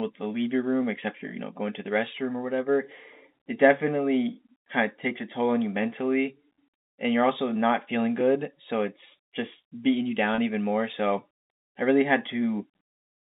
able to leave your room except you're, you know, going to the restroom or whatever. It definitely kind of takes a toll on you mentally. And you're also not feeling good. So it's just beating you down even more. So I really had to